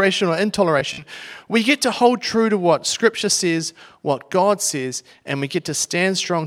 toleration or intoleration, we get to hold true to what Scripture says, what God says, and we get to stand strong